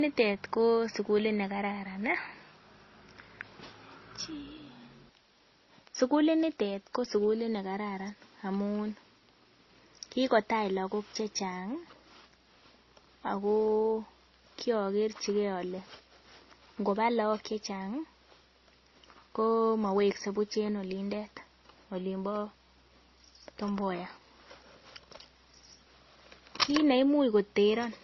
ko sugulit ne kararan amun kigotach lagok che chang ago kiokerchige ole ngoba lagok che chang komowekse buch en olindet. Olinbo Tom Mboya. Kiit neimuch koteron